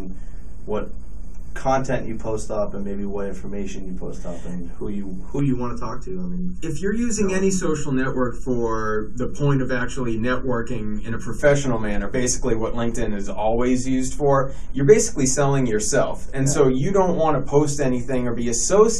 what content you post up and maybe what information you post up and who you who you want to talk to. I mean, if you're using you know, any social network for the point of actually networking in a professional manner, basically what LinkedIn is always used for, you're basically selling yourself. And yeah. so you don't want to post anything or be associated